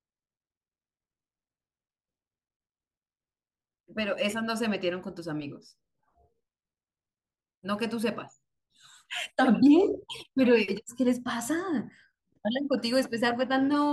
Pero esas no se metieron con tus amigos. No que tú sepas. También, Pero ellos, ¿qué les pasa? Hablan contigo y después se dan cuenta, no,